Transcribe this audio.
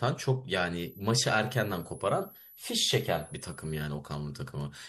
çok yani maçı erkenden koparan, fiş çeken bir takım yani Okan Buruk takımı.